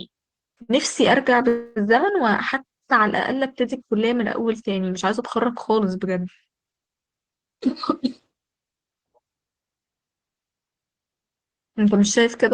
نفسي ارجع بالزمن وحتى على الاقل ابتدي الكليه من الاول تاني مش عايزه اتخرج خالص بجد انت مش شايف كده